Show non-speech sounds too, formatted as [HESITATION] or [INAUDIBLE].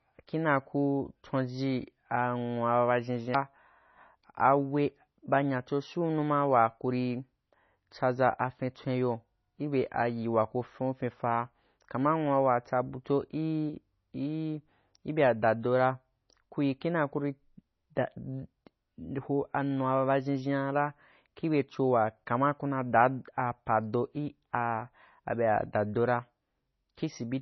kendeakurī chonji nwua ba baʒhinʒhin’a awe ba nya cho suu numa wakuri tsaʒa afintswín yo i be ayi wa ku fun finfaa kama nwuawa wa tsabu tso ikibea dadora kuyi kenea kuri da [HESITATION] ho anua ba bazhinʒhin a ra kibe cho wa kama kun a da a pa doki [HESITATION] bea dadora ki sibiti